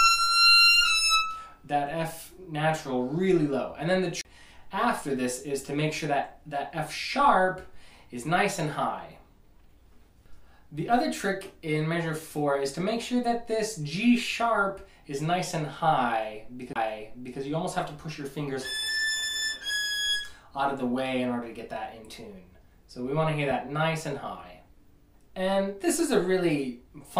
that F natural really low. And then the after this is to make sure that that F sharp is nice and high. The other trick in measure four is to make sure that this G sharp is nice and high because you almost have to push your fingers out of the way in order to get that in tune. So we want to hear that nice and high. And this is a really